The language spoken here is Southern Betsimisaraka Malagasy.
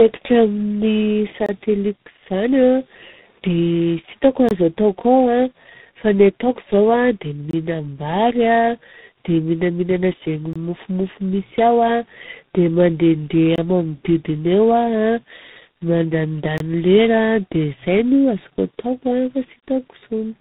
raikitra amin'ny satelita izany an dia tsitako azo ataoko an fa ny ataoko izao a, dia mihim-bary a, dia minaminagna zegny mofomofo misy a, dia mandehandeha magnodidigna eo aho a. Mandanindany lera. Dia izay ny azoko ataoko a fa tsitako intsony.